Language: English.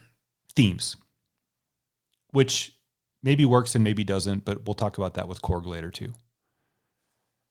themes, which maybe works and maybe doesn't, but we'll talk about that with Korg later too.